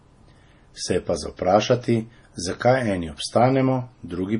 Se je pa za vprašati, zakaj eni obstanemo, drugi